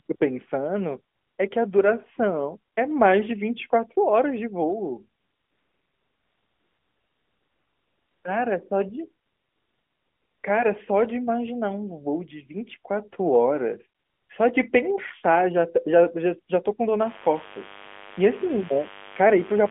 fica pensando é que a duração é mais de 24 horas de voo. Cara, só de. Cara, só de imaginar um voo de 24 horas, só de pensar, já, tá- já, já, já tô com dor nas costas. E assim, né, cara, ir pro Japão